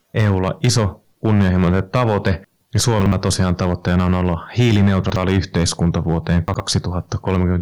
EUlla iso kunnianhimoinen tavoite, ja Suomella tosiaan tavoitteena on olla hiilineutraali yhteiskunta vuoteen 2035